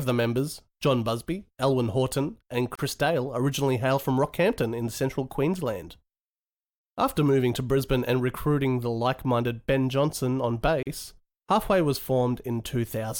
of the members, John Busby, Elwyn Horton, and Chris Dale, originally hail from Rockhampton in central Queensland. After moving to Brisbane and recruiting the like minded Ben Johnson on bass, Halfway was formed in 2000.